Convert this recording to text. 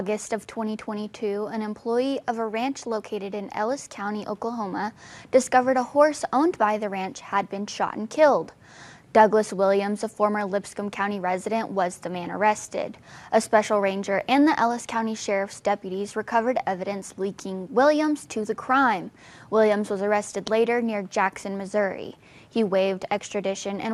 August of 2022, an employee of a ranch located in Ellis County, Oklahoma, discovered a horse owned by the ranch had been shot and killed. Douglas Williams, a former Lipscomb County resident, was the man arrested. A special ranger and the Ellis County Sheriff's deputies recovered evidence linking Williams to the crime. Williams was arrested later near Jackson, Missouri. He waived extradition and